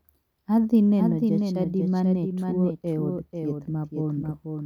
Adhi neno jachadi ma ne tuo e od thieth ma bondo.